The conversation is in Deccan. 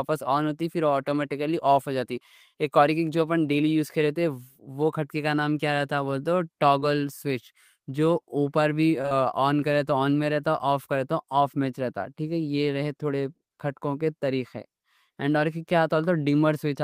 طریقے ایک جو ہم ڈیلی یوز میں رکھتے، اُس کھٹکے کا نام کیا رہتا؟ ٹوگل سوئچ اوپر سے آن کرو تو آن میں رہتا، آف کرو تو آف میں رہتا اور ایک ڈِمر سوئچ